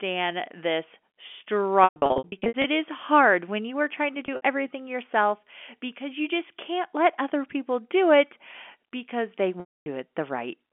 this struggle because it is hard when you are trying to do everything yourself because you just can't let other people do it because they won't do it the right